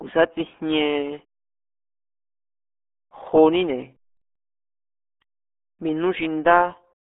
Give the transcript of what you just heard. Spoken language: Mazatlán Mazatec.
ku̱ sá tsijien joníne̱, minú xi ndá